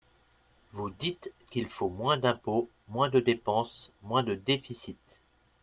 Vous dites qu’il faut moins d’impôts, moins de dépenses, moins de déficit.